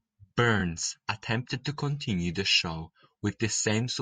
Burns attempted to continue the show with the same